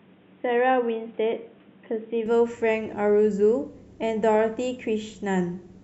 Sarah Winstedt Percival Frank Aroozoo and Dorothy Krishnan